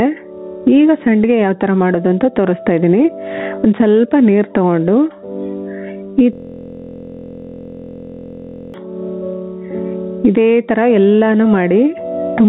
ಈಗ ಸಂಡಿಗೆ ಯಾವ ಥರ ಮಾಡೋದು ಅಂತ ತೋರಿಸ್ತಾ ಇದ್ದೀನಿ ಒಂದು ಸ್ವಲ್ಪ ನೀರು ತಗೊಂಡು ಈ ಇದೇ ಥರ ಎಲ್ಲನೂ ಮಾಡಿ